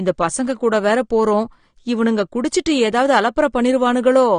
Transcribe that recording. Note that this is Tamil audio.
இந்த பசங்க கூட வேற போறோம் இவனுங்க குடிச்சிட்டு ஏதாவது அலப்பற பண்ணிருவானுகளோ.